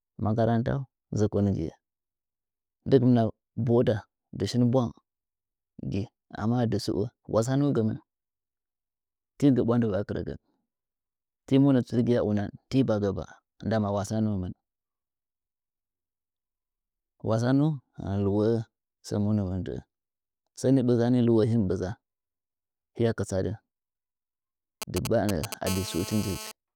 makarantau zɚkongɨye dɨgɨmna boda dɨ shin ɓwang gɨi amma dɨsto wasanu gɨmɨn tigɚ ɓwandɨ yɚ akɨrɚgɚn ti monɚ digɨya una ti bagɚba ndama wasanumɨn dɨvɚ sɚni bɨzani lɨwoo hɨm ɓɨzan hɨya kɨtsadɨn dɨggba nɚɚ adɨ stuchi njichi